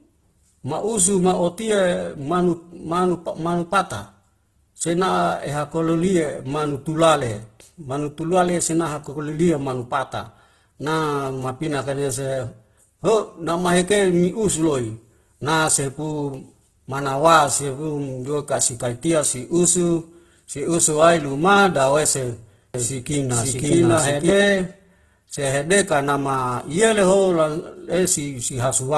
ma'uzu maoti'e manuk manupa manupata sena ehakolo lie' manuk tula le manuk tula le senaha koko lia manuk pata na mapina kanese ho'!!! Namahe ke mi usuloi nasepung manawa sefung dua'ka' sikai tias si usu seusu wae luma dawese sikina sikina hede sehede kanama iyele holal esi si